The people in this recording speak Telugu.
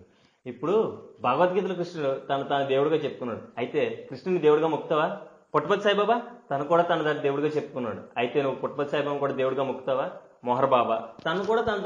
ఇప్పుడు భగవద్గీతలు కృష్ణుడు తను తన దేవుడిగా చెప్పుకున్నాడు అయితే కృష్ణుని దేవుడిగా మొక్కుతావా పుట్టపతి సాయిబాబా తను కూడా తన తన దేవుడిగా చెప్పుకున్నాడు అయితే నువ్వు పుట్టపతి సాయిబాబు కూడా దేవుడిగా మొక్కుతావా మొహర్ బాబా తను కూడా తను